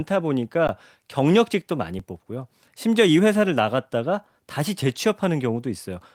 많다 보니까 경력직도 많이 뽑고요. 심지어 이 회사를 나갔다가 다시 재취업하는 경우도 있어요.